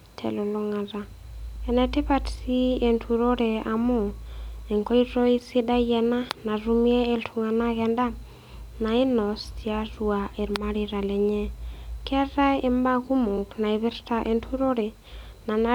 telulung'ata. Enetipat sii enturore amu enkoitoi sidai ena natumie iltung'anak endaa nainos tiatua ilmareita lenye. Keetai imbaa kumok naipirta enturore nanare